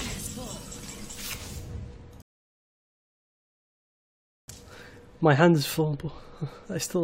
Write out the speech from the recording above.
My hand is full, but I still,